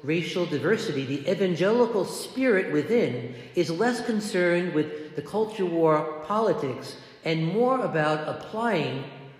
racial diversity, the evangelical spirit within is less concerned with the culture war politics and more about applying